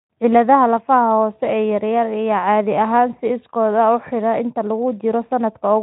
Cilladaha lafaha hoose ee yaryar ayaa caadi ahaan si iskood ah u xidha inta lagu jiro sannadka